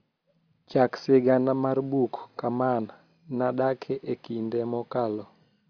chak sigana mar buk kamaan nadake e kinde mokalo